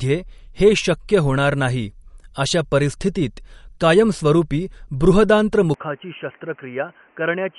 हे शक्य होणार नाही, अशा परिस्थितीत कायमस्वरूपी बृहदांत्रमुखाची शस्त्रक्रिया करण्याची